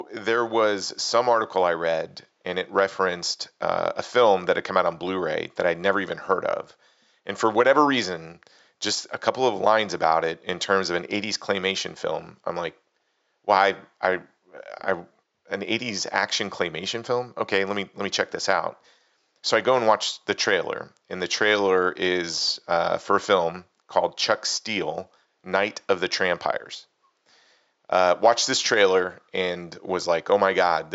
there was some article I read, and it referenced uh, a film that had come out on Blu-ray that I'd never even heard of, and for whatever reason, just a couple of lines about it in terms of an '80s claymation film. I'm like, why? Well, I, I, I, an '80s action claymation film? Okay, let me let me check this out. So I go and watch the trailer, and the trailer is uh, for a film called Chuck Steele: Night of the Trampires uh, watched this trailer and was like, "Oh my god,